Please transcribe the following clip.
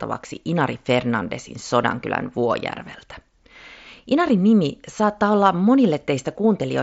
Inari Fernandesin Sodankylän Vuojärveltä. Inarin nimi saattaa olla monille teistä kuuntelijoista